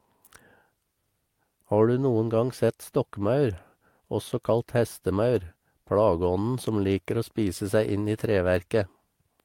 Har du noen gang sett stokkmaur , også kalt hestemaur , plageånden som liker å spise seg inn i treverket?